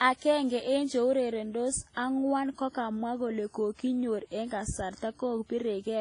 Agenge eng cheureretos akwang kokamwa kole kokichor eng kasarta kokopiren